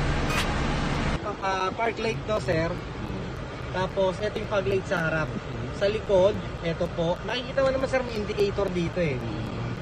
Uh, Park Lake to, sir. Tapos, ito yung fog light sa harap. Sa likod, ito po. Nakikita mo naman sir, may indicator dito eh